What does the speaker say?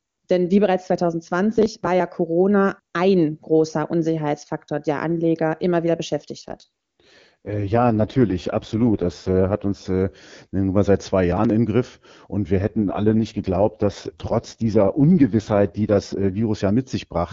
Denn wie bereits 2020 war ja Corona ein großer Unsicherheitsfaktor, der Anleger immer wieder beschäftigt hat. Äh, ja, natürlich, absolut. Das äh, hat uns äh, nun mal seit zwei Jahren im Griff und wir hätten alle nicht geglaubt, dass trotz dieser Ungewissheit, die das äh, Virus ja mit sich